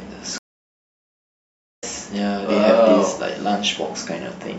school recess ya they have this like lunchbox kind of thing